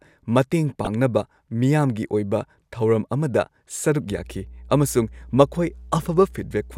ꯃꯇꯦꯡ ꯄꯥꯡꯅꯕ ꯃꯤꯌꯥꯝꯒꯤ ꯑꯣꯏꯕ ꯊꯧꯔꯝ ꯑꯃꯗ ꯁꯔꯨꯛ ꯌꯥꯈꯤ ꯑꯃꯁꯨꯡ ꯃꯈꯣꯏ ꯑꯐꯕ ꯐꯤꯗꯕꯦꯛ